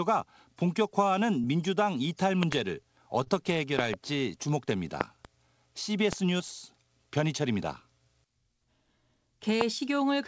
대표가 본격화하는 민주당 이탈 문제를 어떻게 해결할지 주목됩니다. CBS 뉴스 변희철입니다. 개 식용을